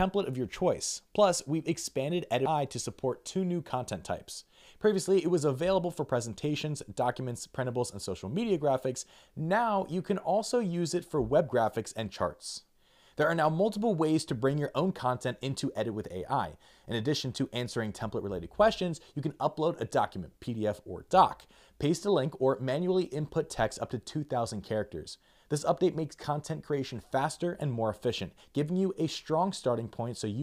template of your choice. Plus, we've expanded Edit AI to support two new content types. Previously, it was available for presentations, documents, printables, and social media graphics. Now, you can also use it for web graphics and charts. There are now multiple ways to bring your own content into Edit with AI. In addition to answering template related questions, you can upload a document, PDF or doc, paste a link, or manually input text up to 2,000 characters. This update makes content creation faster and more efficient, giving you a strong starting point so you